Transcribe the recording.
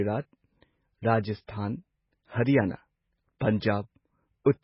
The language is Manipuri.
ꯒꯨꯖꯔꯥꯠ ꯔꯥꯖꯁꯊꯥꯟ ꯍꯔꯤꯌꯥꯅꯥ ꯄꯟꯖꯥꯕ ꯎꯠꯇꯔ